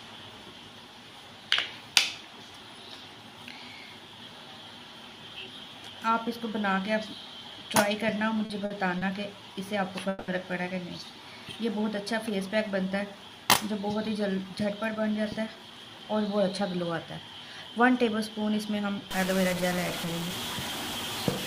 आप इसको बना के आप ट्राई करना मुझे बताना कि इसे आपको फ़र्क पड़ा कि नहीं ये बहुत अच्छा फेस पैक बनता है जो बहुत ही झटपट बन जाता है और बहुत अच्छा ग्लो आता है वन टेबल स्पून इसमें हम एलोवेरा जेल ऐड करेंगे